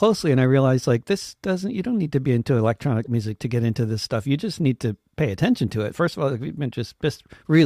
closely and I realized like this doesn't you don't need to be into electronic music to get into this stuff. You just need to pay attention to it. First of all, if you've been just just really